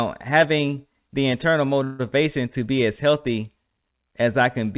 having the internal motivation to be as healthy as I can